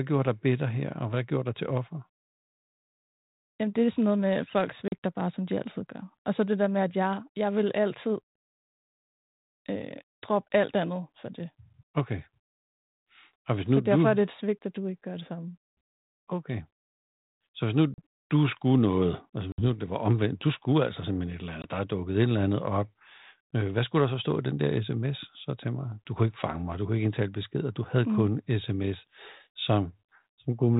gjorde der bedre her, og hvad gjorde der til offer? Jamen, det er sådan noget med, at folk svigter bare, som de altid gør. Og så det der med, at jeg, jeg vil altid øh, droppe alt andet for det. Okay. Og hvis nu så derfor du... er det et svigt, at du ikke gør det samme. Okay. Så hvis nu du skulle noget, altså nu det var omvendt, du skulle altså simpelthen et eller andet, der er dukket et eller andet op, Øh, hvad skulle der så stå i den der sms så til mig? Du kunne ikke fange mig, du kunne ikke indtale beskeder, du havde mm. kun sms som, som